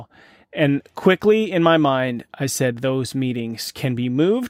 And quickly in my mind, I said, those meetings can be moved.